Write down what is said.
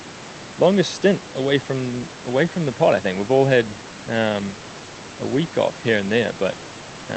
longest stint away from away from the pod. I think we've all had um, a week off here and there, but